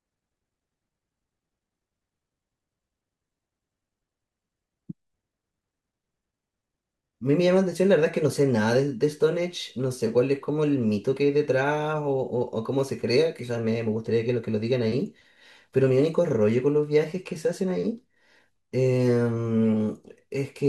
A mí me llama la atención, la verdad es que no sé nada de, de Stone Age, no sé cuál es como el mito que hay detrás o, o- o cómo se crea, quizás me, me gustaría que lo, que lo digan ahí, pero mi único rollo con los viajes que se hacen ahí em, es